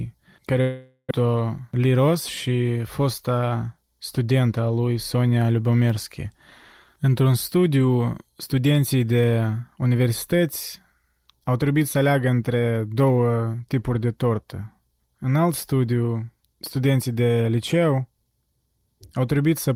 care făcut-o Liros și fosta studentă a lui Sonia Lubomirski. Într-un studiu, studenții de universități au trebuit să aleagă între două tipuri de tortă. În alt studiu, studenții de liceu au trebuit să